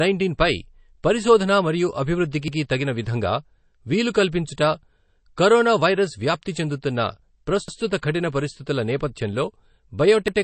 నైంటీన్పై పరిశోధన మరియు అభివృద్ధికి తగిన విధంగా వీలు కల్పించుట, కరోనా వైరస్ వ్యాప్తి చెందుతున్న ప్రస్తుత కఠిన పరిస్థితుల నేపథ్యంలో